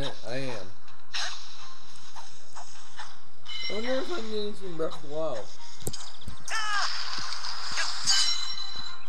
but I am. I wonder if I'm getting some breath of wild.